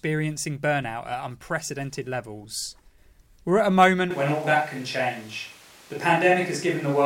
experiencing burnout at unprecedented levels. We're at a moment when all that can change. The pandemic has given the world